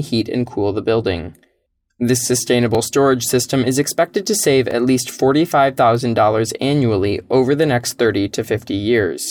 heat and cool the building. This sustainable storage system is expected to save at least $45,000 annually over the next 30 to 50 years.